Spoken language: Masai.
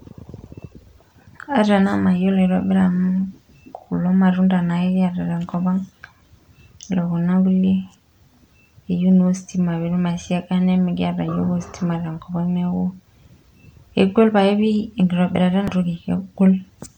Ata ena mayiolo aitobira amu kulo matunda naake kiata te kop ang ore kuna kulie neyieu naa ositima pee etumoki aisiaga nimikiata yiook ositima enkop ang, neaku egol pae p ekitobirata ena toki egol.